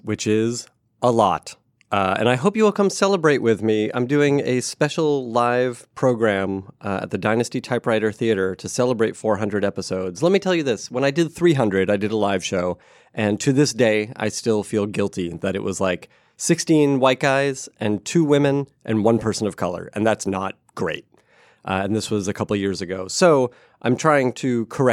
which is a lot. Uh, and I hope you will come celebrate with me. I'm doing a special live program uh, at the Dynasty Typewriter Theater to celebrate 400 episodes. Let me tell you this when I did 300, I did a live show. And to this day, I still feel guilty that it was like 16 white guys and two women and one person of color. And that's not great. Uh, and this was a couple years ago. So I'm trying to correct